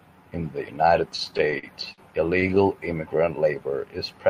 In the United States, illegal immigrant labor is